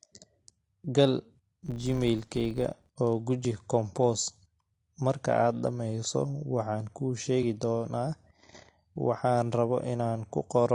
gal gmail kayga oo guji compose marka aad dhammayso waxaan kuu sheegi doonaa waxaan rabo inaan ku qoro